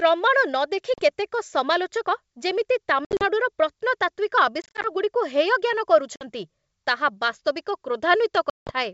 ପ୍ରମାଣ ନ ଦେଖି କେତେକ ସମାଲୋଚକ ଯେମିତି ତାମିଲନାଡ଼ୁର ପ୍ରତ୍ନତାତ୍ତ୍ୱିକ ଆବିଷ୍କାରଗୁଡ଼ିକୁ ହେୟଜ୍ଞାନ କରୁଛନ୍ତି, ତାହା ବାସ୍ତବିକ କ୍ରୋଧାନ୍ୱିତ କରିଥାଏ।